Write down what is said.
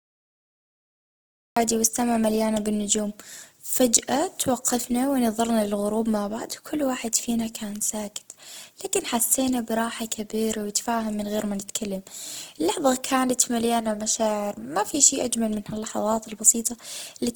في كل صبح اه حسيت اه بالحب الحقيقي